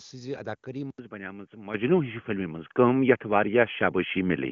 سٕنٛزِ ادا کٲری منٛز بنٛے مٕژ مجنو ہِش فلمَن منٛز کٲم، یَتھ واریٛاہ شابٲشی میٛلیٛیہ۔